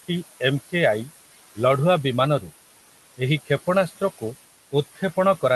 M K I' ଲଢୁଆ ବିମାନରୁ ଏହି କ୍ଷେପଣାସ୍ତ୍ରକୁ ଉତ୍‌କ୍ଷେପଣ